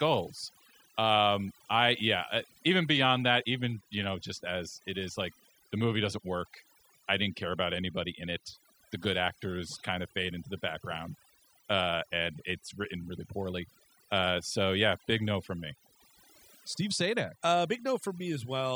goals. Um, I yeah. Uh, even beyond that, even you know, just as it is, like the movie doesn't work. I didn't care about anybody in it. The good actors kind of fade into the background, uh, and it's written really poorly. Uh, so yeah, big no from me. Steve Sajdak. Uh, big note for me as